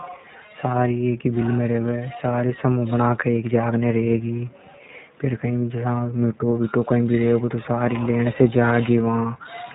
सारी एक जाग ने रेवे। एक ही बिल में रेवे। कई भी काम करे तो एक लाइन से जावे।